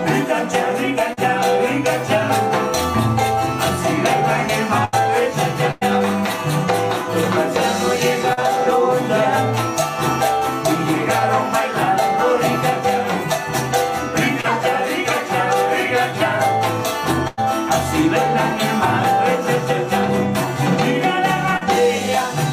Thank you.